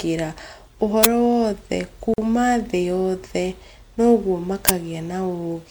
ũhoro wothe kuma thĩ yothe, koguo makagĩana